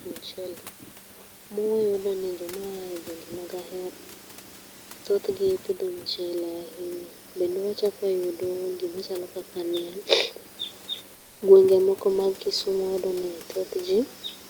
mchele muyudo ni jokma ae ngwenge mag ahero thoth gi pitho mchele ahinya bende wachak wayudo gima chalo kaka niang', gwenge mag kisumu wayudo ni thoth ji